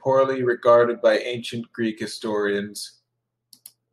poorly regarded by ancient Greek historians.